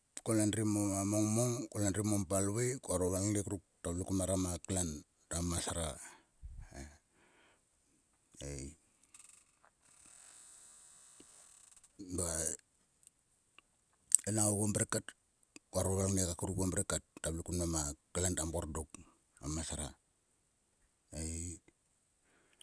kol endri mo ma mongmong. kol endri mo ma palvei. Koaro valngek ruk ngata vle ku perheram a klen ta a masraei. Va enang oguo mrek kat. koaro valngek akuruk oguo mrek kat. Ngat vle kun ma klen ta mkor dok a masra ei.